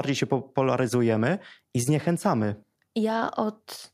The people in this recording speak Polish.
bardziej się polaryzujemy i zniechęcamy. Ja od